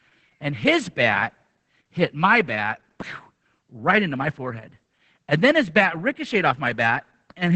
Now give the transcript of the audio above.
and his bat hit my bat right into my forehead. And then his bat ricocheted off my bat and